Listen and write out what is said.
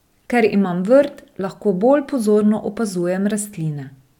Ker imam vrt, lahko bolj pozorno opazujem rastline.